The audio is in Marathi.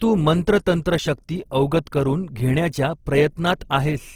तू मंत्रतंत्र शक्ती अवगत करून घेण्याच्या प्रयत्नांत आहेस